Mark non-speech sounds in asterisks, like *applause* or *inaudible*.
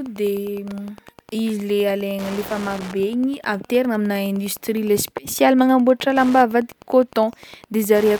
de *hesitation* izy le alaigna le efa marobe igny aterigna amina industria le spesialy magnamboatra lamba avadiky coton, de zareo